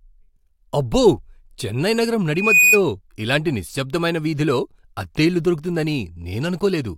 అబ్బో! చెన్నై నగరం నడిమధ్యలో ఇలాంటి నిశ్శబ్దమైన వీధిలో అద్దె ఇల్లు దొరుకుతుందని నేను అనుకోలేదు.